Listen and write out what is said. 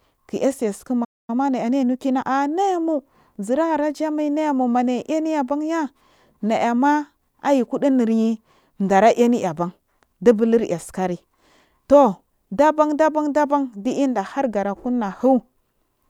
keyatsa tsum mama mya neni kewna a ah niyi mu zir arajamai naiymu mana irrin baya nayaama ayu kuɗuniyi dara irayaban du bu asikari tur dab an daban di inda hargara kuna kk